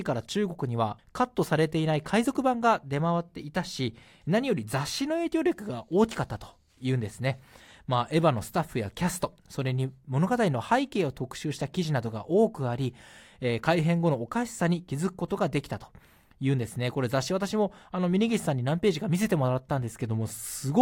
から中国にはカットされていない海賊版が出回っていたし、何より雑誌の影響力が大きかったと言うんですね。まあ、エヴァのスタッフやキャスト、それに物語の背景を特集した記事などが多くあり、えー、改編後のおかしさに気づくことができたと。言うんですね。これ雑誌私もあの峯岸さんに何ページか見せてもらったんですけども、すご